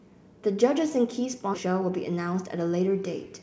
the judges and key sponsors show will be announced at a later date